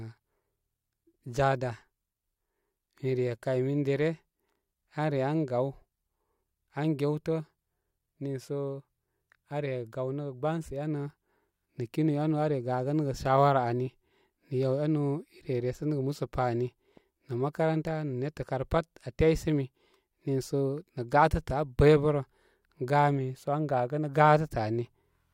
jada mi re kay mini, derə an re an gaw an géwtə niiso aa re gawnə gə gbansə enə nə kinu énu aa re gagənəgə shawara ani nə yaw énu ire resəgə musə pa ani nə makaranta nə netə kar pat aa təysimi niiso nə gátətə abəybəbərə gami sə an gágənə gátətə ani.